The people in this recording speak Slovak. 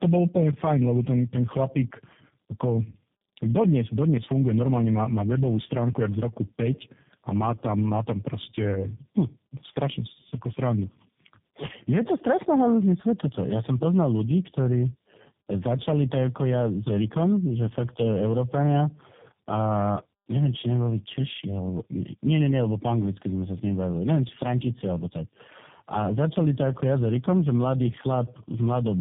to bol úplne fajn, lebo ten, ten chlapík ako dodnes, dodnes funguje, normálne má, má webovú stránku jak z roku 5 a má tam, má tam proste hm. strašne ako sranda. Je to strašne halúzny svet toto. Ja som poznal ľudí, ktorí začali tak ako ja s Erikom, že fakt e, Európania a, neviem, či neboli Češi, alebo... Nie, nie, nie, lebo po anglicky sme sa s nimi bavili. Neviem, či frantici alebo tak. A začali to ako ja za Rikom, že mladý chlap s mladou